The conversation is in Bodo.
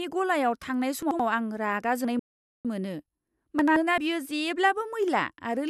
गलायाव थांनाय समाव आं रागा जोंनाय मोनो, मानोना बेयो जेब्लाबो मैला आरो